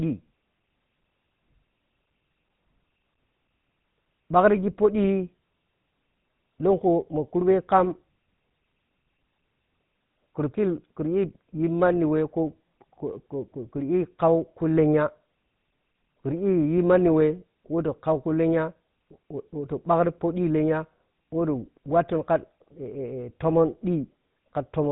bhakrigi phoɗi lunku mo kurɓe kam kiri pil kiri yiyi manni wei kurikuri iyi kauku lenya kuri iya yi manni we takau ku lenya ti ghangiɗi lenya wɛ ku ɗi lenya wɛ ru tohmohn ɗi ka tohmohn